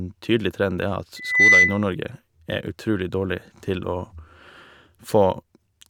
tydelig trend er at s skoler i Nord-Norge er utrulig dårlig til å få